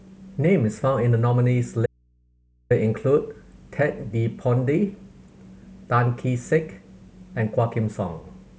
names found in the nominees' list include Ted De Ponti Tan Kee Sek and Quah Kim Song